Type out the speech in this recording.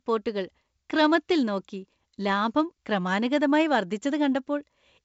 റിപ്പോർട്ടുകൾ ക്രമത്തിൽ നോക്കി, ലാഭം ക്രമാനുഗതമായി വർദ്ധിച്ചത് കണ്ടപ്പോൾ